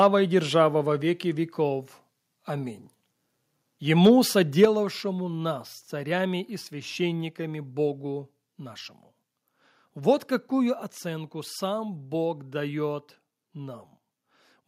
и держава во веки веков. Аминь. Ему, соделавшему нас царями и священниками Богу нашему. Вот какую оценку сам Бог дает нам –